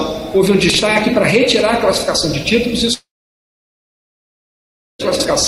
houve um destaque para retirar a classificação de títulos, isso classificação.